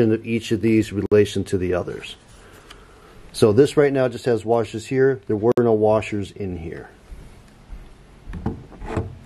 of each of these relation to the others. So this right now just has washers here. There were no washers in here.